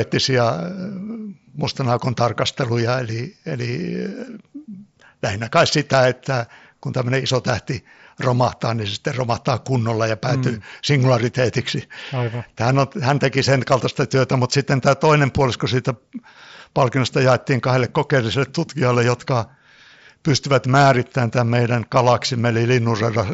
teoreettisia äh, mustan aukon tarkasteluja, eli, eli eh, lähinnä kai sitä, että kun tämmöinen iso tähti romahtaa, niin se sitten romahtaa kunnolla ja päätyy mm. singulariteetiksi. Aivan. Hän, on, hän teki sen kaltaista työtä, mutta sitten tämä toinen puolisko siitä palkinnosta jaettiin kahdelle kokeelliselle tutkijalle, jotka pystyvät määrittämään tämän meidän galaksimme, eli linnunradan